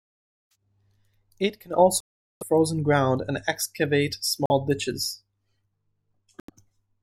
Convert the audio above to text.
It can also frozen ground and excavate small ditches.